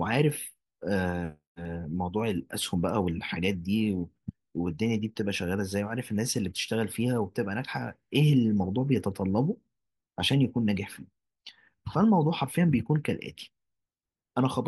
وعارف آه آه موضوع الاسهم بقى والحاجات دي و- والدنيا دي بتبقى شغاله ازاي وعارف الناس اللي بتشتغل فيها وبتبقى ناجحه ايه اللي الموضوع بيتطلبه عشان يكون ناجح فالموضوع حرفيا بيكون كالآتي أنا خبر